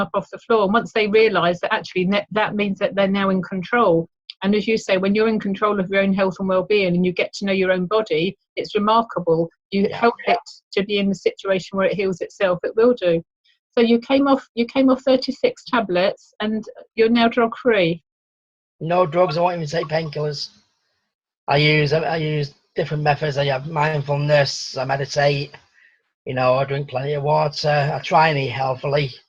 up off the floor and once they realize that actually that means that they're now in control and as you say, when you're in control of your own health and well-being, and you get to know your own body, it's remarkable. You yeah. help it to be in the situation where it heals itself. It will do. So you came off. You came off 36 tablets, and you're now drug-free. No drugs. I won't even take painkillers. I use. I use different methods. I have mindfulness. I meditate. You know, I drink plenty of water. I try and eat healthily.